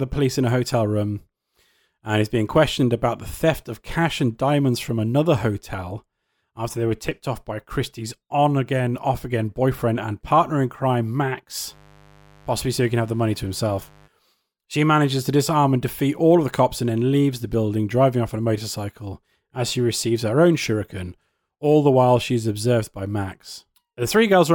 the police in a hotel room and is being questioned about the theft of cash and diamonds from another hotel after they were tipped off by Christie's on again, off again boyfriend and partner in crime, Max, possibly so he can have the money to himself. She manages to disarm and defeat all of the cops and then leaves the building, driving off on a motorcycle as she receives her own shuriken, all the while she is observed by Max. The three girls are